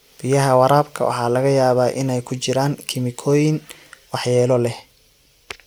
Biyaha waraabka waxaa laga yaabaa inay ku jiraan kiimikooyin waxyeello leh.